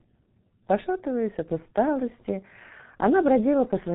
Пошатываясь от усталости, она бродила по своей